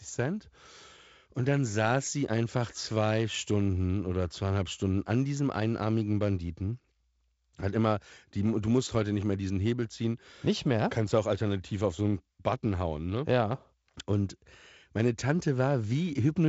Cent. Und dann saß sie einfach zwei Stunden oder zweieinhalb Stunden an diesem einarmigen Banditen Halt immer, die, du musst heute nicht mehr diesen Hebel ziehen. Nicht mehr? Kannst du auch alternativ auf so einen Button hauen, ne? Ja. Und meine Tante war wie